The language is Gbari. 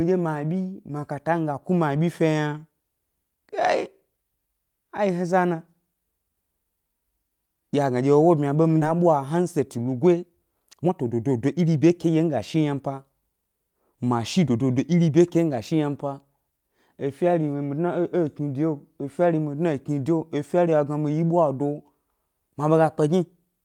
midye mi aɓyi, makata mi ga ku mi abyi fi lo yna, ei, a yì he za na, ɗye a gna ɗye ewo bmya ʻɓe m, miɗye dna é ʻbwa handset lugoyi, mwato dododo iri bye e ke ndye mi ga shim yna m pa, mashi dodod iri bye eke ndye mi ga shim yna m pa, efe ari mi dna e ekni deo, efeari mi dna ekni deo, efeari a gna mi yi e ɓwa do, ma ɓe ga kpe gni,